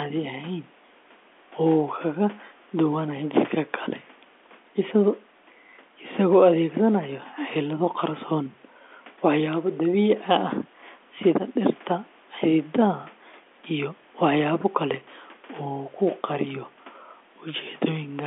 caadi ahayn oo uu kaga duwanyahay dadka kale, isagoo adeegsanaya xeelado qarsoon, waxyaabo dabiici ah sida dhirta, xididada, iyo waxyaabo kale oo uu ku qariyo ujeedooyin